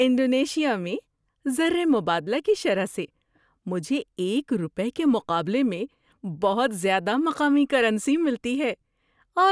Indonesia میں زر مبادلہ کی شرح سے مجھے ایک روپے کے مقابلے میں بہت زیادہ مقامی کرنسی ملتی ہے اور